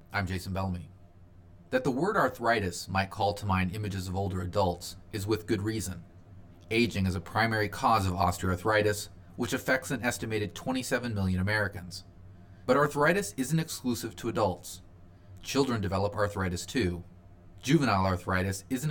I'm Jason Bellamy. That the word arthritis might call to mind images of older adults is with good reason. Aging is a primary cause of osteoarthritis, which affects an estimated 27 million Americans. But arthritis isn't exclusive to adults. Children develop arthritis too. Juvenile arthritis isn't